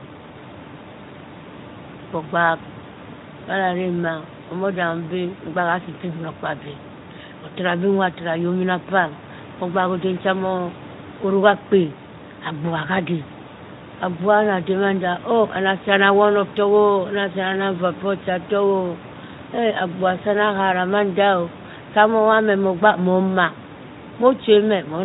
Ekpo pyi nedahum ogbagbak, madaremma, omo dahum bii mgbaha azim pah ibinokapabi eh. Otara abina atara ayokmina pam, mogbak eden cha mosim oruk akpen, agbugha ado oh da agbugha anade, ana siyan yina awo notok o?Yina anang yaa ooh ochatok o? Eih, agbuha asiyan ahara mando o? Saa mowobha meh mogbak moh mma. Moh cherr meh, mono